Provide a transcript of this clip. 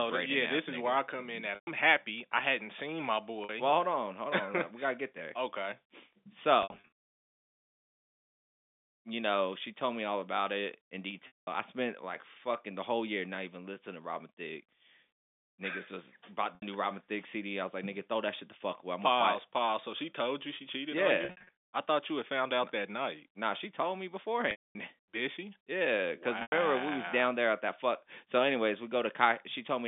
so, Braden. So yeah, this is where I come in at. I'm happy I hadn't seen my boy. Well, hold on, hold on. we gotta get there. Okay. So, you know, she told me all about it in detail. I spent like fucking the whole year not even listening to Robin Thicke. Niggas just bought new Robin Thicke CD. I was like, nigga, throw that shit the fuck away. I'm pause, pause. So she told you she cheated yeah. I thought you had found out that night. Nah, she told me beforehand. Did she? Yeah, because wow. remember we was down there at that fuck. So, anyways, we go to Kai. She told me